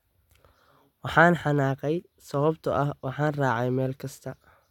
"Waxaan xanaaqay sababtoo ah waxaan raacay meel kasta."